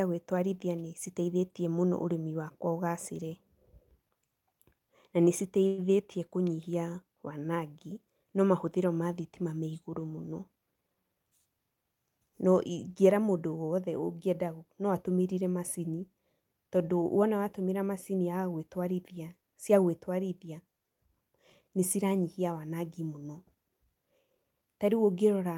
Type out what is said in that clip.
ciagwĩtwarithia nĩcitaithĩtie mũno ũrĩmi wakwa ũgacĩre, na nĩcitaithĩtie kũnyihia wanangi, no mahũthĩro ma thitima me igũrũ mũno, no ingĩra mũndũ wothe angĩenda no atũmĩrire macini, tondũ wona watumĩra macini yagwĩtwarithia, ciagwĩtwarithia, nĩciranyihia wanangi mũno. Ta rĩu ũngĩrora